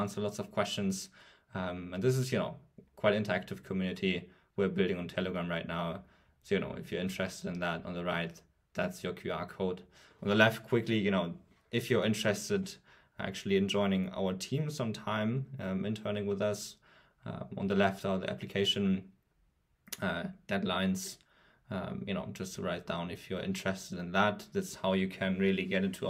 answer lots of questions. Um, and this is, you know, quite interactive community we're building on Telegram right now. So, you know, if you're interested in that on the right, that's your QR code. On the left, quickly, you know, if you're interested actually in joining our team sometime, um, interning with us, uh, on the left are the application uh, deadlines. Um, you know, just to write down if you're interested in that. That's how you can really get into